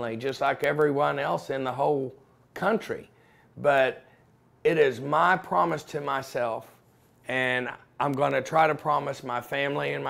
just like everyone else in the whole country. But it is my promise to myself, and I'm going to try to promise my family and my